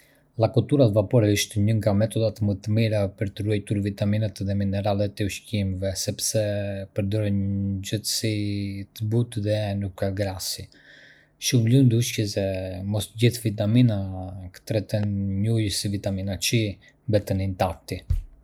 Një nga pjatat tradicionale që dua është pasta e pjekur. Përgatitet me shtresa të makaronave, salcë mishi, beshamel dhe djathë, është një pjatë e pasur që më kujton mbledhjet familjare.